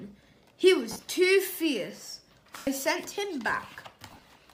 He was too fierce. sent him back.